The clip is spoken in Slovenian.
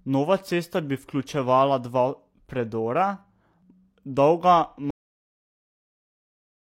Nova cesta bi vključevala dva predora, dolga